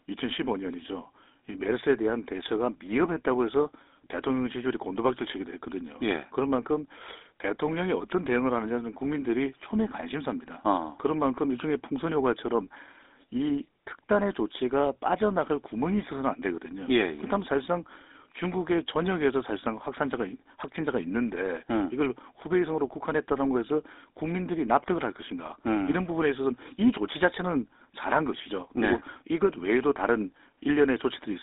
2015년이죠. 이 메르스에 대한 대처가 미흡했다고 해서 대통령 지지율이 곤두박질치기도 했거든요. 예. 그런 만큼 대통령이 어떤 대응을 하느냐는 국민들이 초미 관심사입니다. 어. 그런 만큼 일종의 풍선 효과처럼 이 특단의 조치가 빠져나갈 구멍이 있어서는 안 되거든요. 예, 예. 그렇다면 사실상 중국의 전역에서 사실상 확산자가 확진자가 있는데 음. 이걸 후베이성으로 국한했다는 거에서 국민들이 납득을 할 것인가 음. 이런 부분에 있어서는 이 조치 자체는 잘한 것이죠. 그리고 네. 이것 외에도 다른 일련의 조치들이